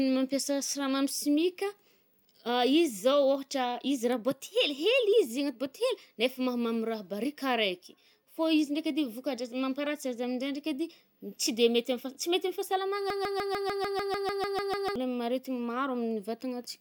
mampiasa siramamy simika a, izy zao ôhatra, izy raha bôty helihely izy na bôty hely nefa mahamamy raha barika araiky. Fô izy ndraiky edy e voka-dratsiny mamparatsy azy aminje ndraiky edy, tsy de mety amy, mety amy fasalamagna problème aretigny maro amy vatantsika